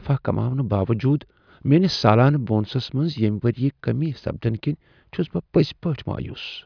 نفع کماونہٕ باوجود میٲنِس سالانہٕ بونسس منز ییمہِ ؤرۍیہٕ كمی سپدنہٕ كِنۍ چُھس بہٕ پزۍ پٲٹھۍ مایوس ۔